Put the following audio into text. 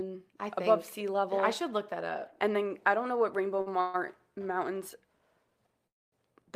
above sea level. I should look that up. And then I don't know what Rainbow Mar- Mountains, the